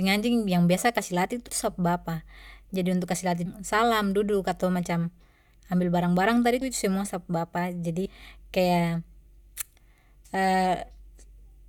anjing yang biasa kasih latih sa pu bapa jadi untuk kasih latih dong salam duduk ato macam ambil barang barang tadi itu semua sa pu bapa jadi kaya